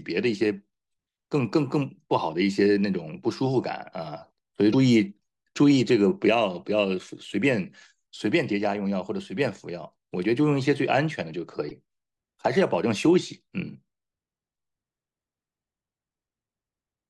别的一些更更更不好的一些那种不舒服感啊。所以注意注意这个不要不要随便随便叠加用药或者随便服药。我觉得就用一些最安全的就可以，还是要保证休息。嗯，